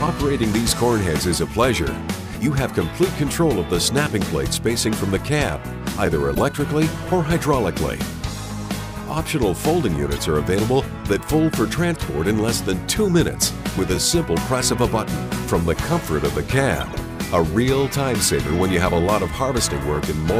Operating these cornheads is a pleasure. You have complete control of the snapping plate spacing from the cab, either electrically or hydraulically. Optional folding units are available that fold for transport in less than two minutes with a simple press of a button from the comfort of the cab. A real time saver when you have a lot of harvesting work in